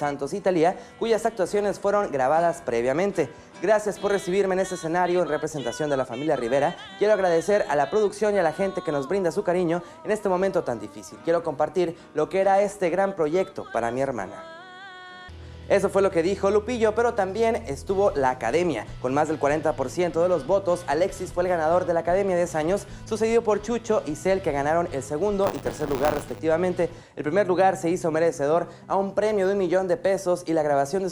Santos y Talía, cuyas actuaciones fueron grabadas previamente. Gracias por recibirme en este escenario en representación de la familia Rivera. Quiero agradecer a la producción y a la gente que nos brinda su cariño en este momento tan difícil. Quiero compartir lo que era este gran proyecto para mi hermana. Eso fue lo que dijo Lupillo, pero también estuvo la academia. Con más del 40% de los votos, Alexis fue el ganador de la academia de 10 años, sucedido por Chucho y Cel, que ganaron el segundo y tercer lugar respectivamente. El primer lugar se hizo merecedor a un premio de un millón de pesos y la grabación de